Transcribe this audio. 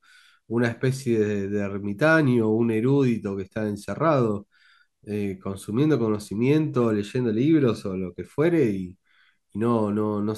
una especie de, de ermitaño, un erudito que está encerrado, eh, consumiendo conocimiento, leyendo libros o lo que fuere y, y no, no, no